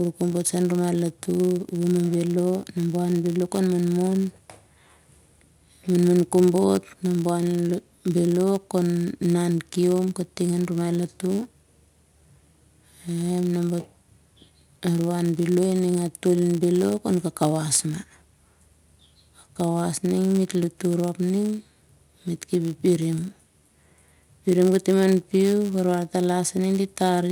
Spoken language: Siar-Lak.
kobot sai han rumai lotu, nambawan belo kon mumun kobot. aruan belo kon inan kiom kating ian rumai lotu, atolin belo kon kakawas mah. kakawas ning met lotu rop ning met ki pipirim. pipirim katim an piu, ep warwar talas e sening dit tari.